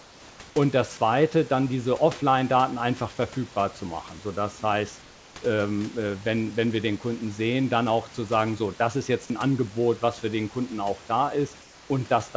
Und das zweite, dann diese Offline-Daten einfach verfügbar zu machen. So das heißt, ähm, äh, wenn, wenn wir den Kunden sehen, dann auch zu sagen, so, das ist jetzt ein Angebot, was für den Kunden auch da ist und das